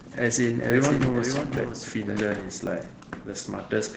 as in everyone knows that Finland is like the smartest